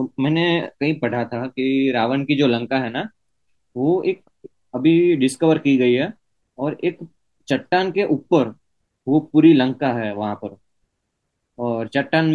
मैंने कहीं पढ़ा था कि रावण की जो लंका है ना वो एक अभी डिस्कवर की गई है और एक चट्टान के ऊपर वो पूरी लंका है वहां पर और चट्टान